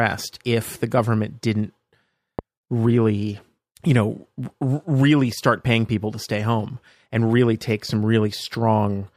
unrest if the government didn't really, you know, r- really start paying people to stay home and really take some really strong